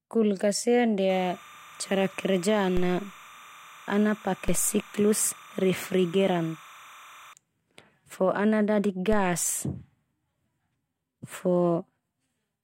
Kulkas ia ndia cara kerja na ana pake siklus refrigeran. Fo ana dadik gas, fo